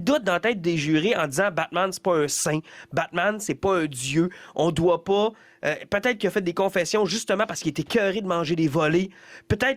doute dans la tête des jurés en disant Batman, c'est pas un saint. Batman, c'est pas un dieu. On doit pas. Euh, peut-être qu'il a fait des confessions justement parce qu'il était cœuré de manger des volets. Peut-être